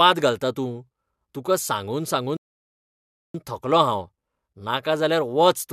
वाद घालता तूं. तुका सांगून सांगून थकलों हांव. नाका जाल्यार वच तूं.